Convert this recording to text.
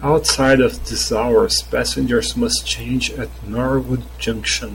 Outside of these hours passengers must change at Norwood Junction.